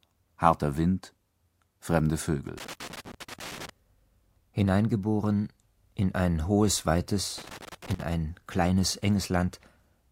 Harter Wind, fremde Vögel. Hineingeboren in ein hohes, weites, in ein kleines, enges Land,